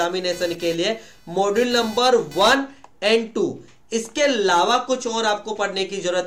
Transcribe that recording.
examination के लिए module number one and two इसके अलावा कुछ और आपको पढ़ने की जरूरत